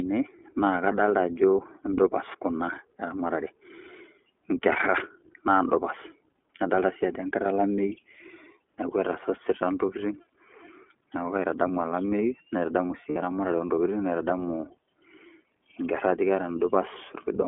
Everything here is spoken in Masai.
tene, naa kadalta ajo idupas kuna, eramatare. Inkerra. Na dupas. Nadalta si ajo enkata alameyu, neeku etasasita ntokiting. Neeku kaitadamu olameyu, naitadamu si eramatare ontokiting, naitadamu inkerra ajo keeta idupas irkidong'o,